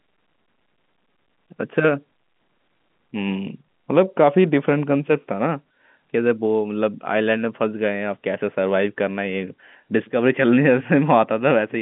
अच्छा हम्म मतलब काफी डिफरेंट कंसेप्ट था ना कैसे वो मतलब आइलैंड में फंस गए हैं अब कैसे सरवाइव करना है, ये डिस्कवरी चलने जैसे में आता था वैसे ही